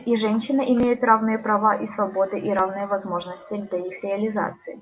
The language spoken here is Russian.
и женщина имеют равные права и свободы и равные возможности для их реализации.